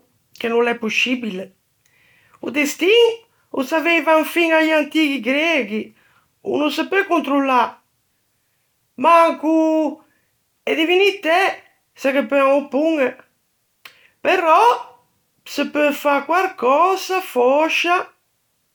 che no l'é poscbile. O destin, ô saveivan fiña i antighi greghi, o no se peu controllâ, manco e divinitæ se ghe peuan oppoñe. Però se peu fâ quarcösa, fòscia,